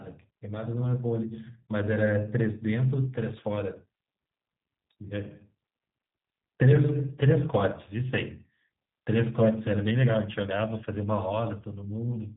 Queimada não é vôlei, mas era três dentro, três fora. É, Três, três cortes, isso aí. Três cortes, era bem legal. A gente jogava, fazia uma roda, todo mundo.